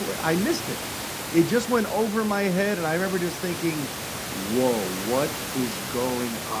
swear, I missed it. It just went over my head, and I remember just thinking, whoa, what is going